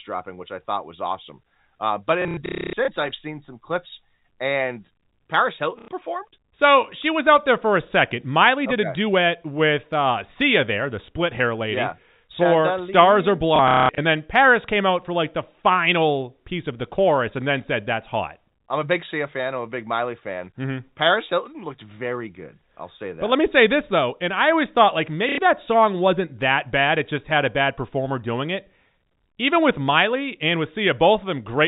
dropping, which I thought was awesome. Uh, but in the days since, I've seen some clips, and Paris Hilton performed. So she was out there for a second. Miley did okay. a duet with uh, Sia there, the split hair lady. Yeah for Chandelier. Stars Are Blind. And then Paris came out for like the final piece of the chorus and then said, That's hot. I'm a big Sia fan. I'm a big Miley fan. Mm-hmm. Paris Hilton looked very good. I'll say that. But let me say this, though. And I always thought, like, maybe that song wasn't that bad. It just had a bad performer doing it. Even with Miley and with Sia, both of them great